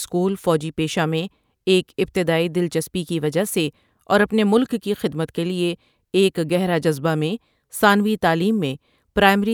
school فوجی پیشہ میں ایک ابتدائی دلچسپی کی وجہ سے اور اپنے ملک کی خدمت کے لیے ایک گہرا جذبہ میں ثانوی تعلیم میں پرائمری